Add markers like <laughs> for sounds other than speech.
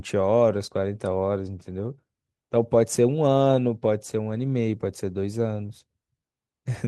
20 horas, 40 horas, entendeu? Então, pode ser um ano, pode ser um ano e meio, pode ser dois anos, <laughs>